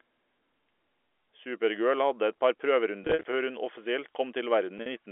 Supergirl hadde et par prøverunder før hun offisielt kom til verden i